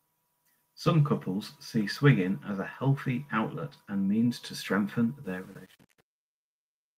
Some couples see swinging as a healthy outlet and means to strengthen their relationship.